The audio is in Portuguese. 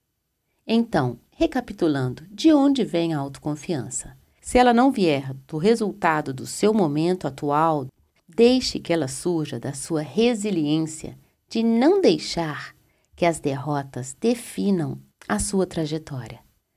Então, recapitulando, de onde vem a autoconfiança? Se ela não vier do resultado do seu momento atual, deixe que ela surja da sua resiliência de não deixar que as derrotas definam a sua trajetória.